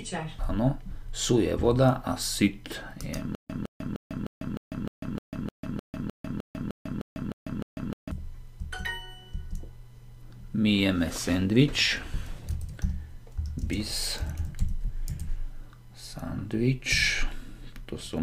içer. Áno. Sú je voda a syt je My jeme sandvič. Bis sandvič to som